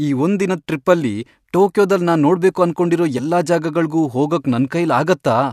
ಈ ಒಂದ್ ದಿನದ್ ಟ್ರಿಪ್ಪಲ್ಲಿ ಟೋಕಿಯೊದಲ್ ನಾನ್ ನೋಡ್ಬೇಕು ಅನ್ಕೊಂಡಿರೋ ಎಲ್ಲಾ ಜಾಗಗಳ್ಗೂ ಹೋಗಕ್ ನನ್ಕೈಲ್ ಆಗತ್ತಾ?